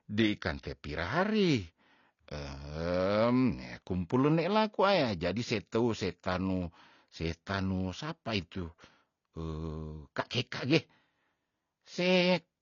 deih kante pirahari nea kumpul leni laku aya jadi se teu se tanu se tanu sapa itu, kage- kage se